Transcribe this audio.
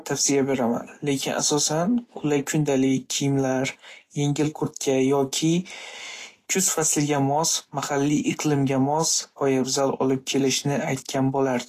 tavsiya beraman, lekin asosan qulay kundalik kiyimlar, yengil kurtka yoki kuz fasliga mos, mahalliy iqlimga mos poyabzal olib kelishini aytgan bo‘lardim.